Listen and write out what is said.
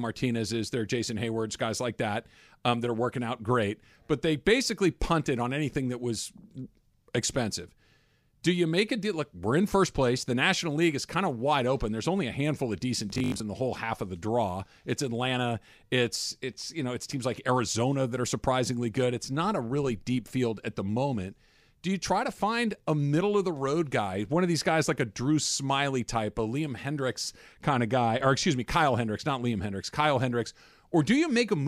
Martinez's, their Jason Haywards, guys like that um, that are working out great. But they basically punted on anything that was expensive do you make a deal? Look, we're in first place. The National League is kind of wide open. There's only a handful of decent teams in the whole half of the draw. It's Atlanta. It's it's you know it's teams like Arizona that are surprisingly good. It's not a really deep field at the moment. Do you try to find a middle of the road guy, one of these guys like a Drew Smyly type, a Liam Hendriks kind of guy, or excuse me, Kyle Hendricks, not Liam Hendriks, Kyle Hendricks, or do you make a